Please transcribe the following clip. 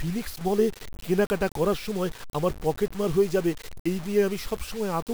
Phoenix মলে কেনাকাটা করার সময় আমার পকেটমার হয়ে যাবে এই নিয়ে আমি সবসময়